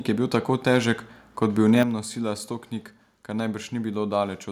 je bil tako težek, kot bi v njem nosila sto knjig, kar najbrž ni bilo daleč